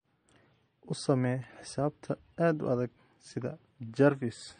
u samee xisaabta aad u adag sida jarvis